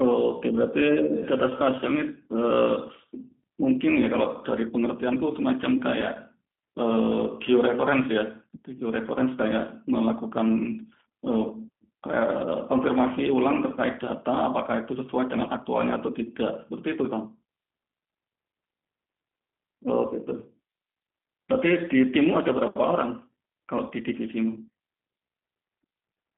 Oke, berarti data spasial ini eh, s- mungkin ya kalau dari pengertianku semacam kayak eh, georeference ya. Jadi georeference kayak melakukan eh, kayak konfirmasi ulang terkait data apakah itu sesuai dengan aktualnya atau tidak. Seperti itu kan. Oh, gitu. Berarti di timmu ada berapa orang kalau di divisimu?